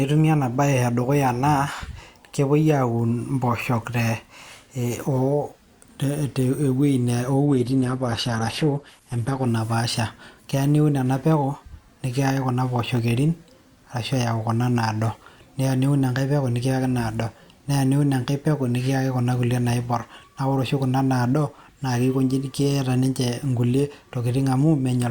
tenetumi ena baye ee dukuya naa kepoi aayau impoosho oo weitin naapash arashu empeku napaasha keya niun ena peku nikiyaki kuna poosho kerin arashuu eyau kuna naado neya niun enkae peku nikiyaki inaado neya niun enkae peku nikiyaki kuna kulie naiborr naa ore oshi kuna naado naa keeta ninche inkulie tokiting' amu menya